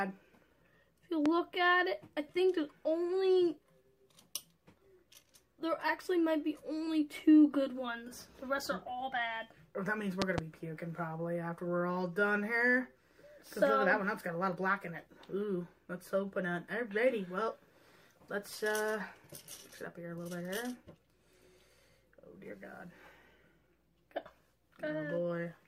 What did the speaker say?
If you look at it, I think there's only... There actually might be only two good ones. The rest are all bad. That means we're going to be puking probably after we're all done here. Because so, look at that one. That's got a lot of black in it. Ooh, let's open it. Alrighty, well, let's uh, mix it up here a little bit here. Oh, dear God. Go. Go oh,